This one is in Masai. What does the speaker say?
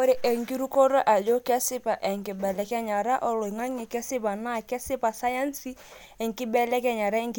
Ore enkirukoto ajo kesipa enkibelekenyata oloingange kesipa naa kesipa sayansi enkibelekenyata